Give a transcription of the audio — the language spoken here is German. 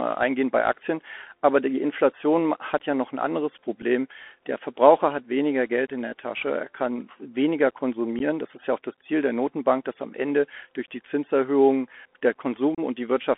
eingehen bei Aktien? Aber die Inflation hat ja noch ein anderes Problem. Der Verbraucher hat weniger Geld in der Tasche. Er kann weniger konsumieren. Das ist ja auch das Ziel der Notenbank, dass am Ende durch die Zinserhöhungen der Konsum und die Wirtschaft